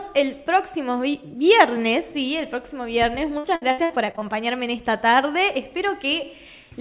el próximo viernes, sí, el próximo viernes. Muchas gracias por acompañarme en esta tarde. Espero que